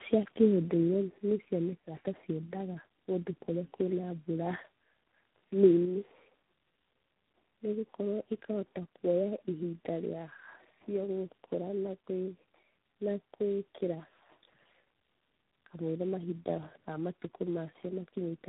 cia kĩũndũire nĩ cionekaga ta ciendaga kũndũ kũrĩa kwĩ na mbura nini. Nĩ gũkorwo ikahota kuoya ihida rĩacio gũkũra na kwĩkĩra kamũira mahinda kana matukũ macio makinyĩte